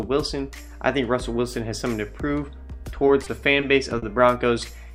Wilson. I think Russell Wilson has something to prove towards the fan base of the Broncos,